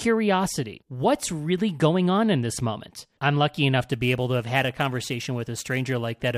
curiosity. What's really going on in this moment? I'm lucky enough to be able to have had a conversation with a stranger like that a